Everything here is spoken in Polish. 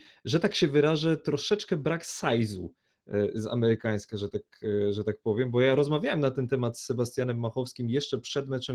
że tak się wyrażę, troszeczkę brak size'u E, z amerykańska, że tak, e, że tak powiem, bo ja rozmawiałem na ten temat z Sebastianem Machowskim jeszcze przed meczem